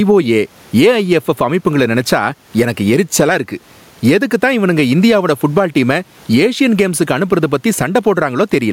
IOA, AIFF அமைப்புங்கள நனைச்சா எனக்கு எரிச்சலா இருக்கு, எதுக்கு தான் இவனுங்க இந்தியாவோட ஃபுட்பால் டீம ஏசியன் கேம்ஸுக்கு அனுப்பறத பத்தி சண்டை போடுறாங்களோ தெரியல.